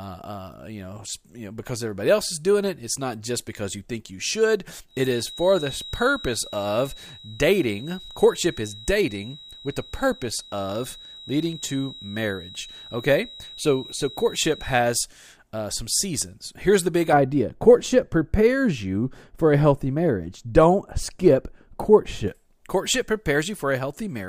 uh, uh, you know you know because everybody else is doing it. It's not just because you think you should. It is for the purpose of dating. Courtship is dating with the purpose of leading to marriage. Okay, so so courtship has uh, some seasons. Here's the big idea: courtship prepares you for a healthy marriage. Don't skip courtship. Courtship prepares you for a healthy marriage.